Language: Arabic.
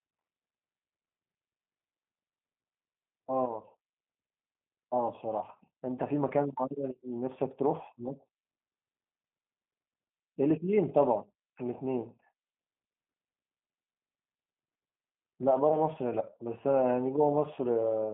اه اه بصراحه انت في مكان معين نفسك تروح الاثنين طبعا الاثنين لا بره مصر لا بس انا يعني جوه مصر آه،